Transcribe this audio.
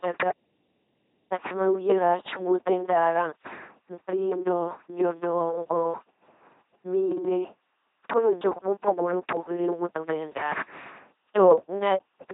kata ka ng'at ma wiye rach wuotho e ndara ,nyithindo ,jodong'o ,mine koro jok mopogore opogore nyalo wuotho ga e ndara ,to